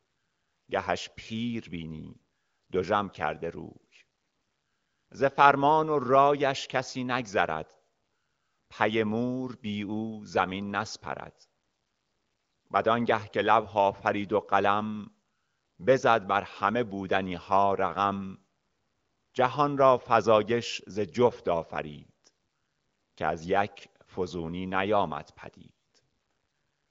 گهش پیر بینی دژم کرده روی ز فرمان و رایش کسی نگذرد پی مور بی او زمین نسپرد بدانگه که لب فرید و قلم بزد بر همه بودنی ها رقم جهان را فزایش ز جفت آفرید که از یک فزونی نیامد پدید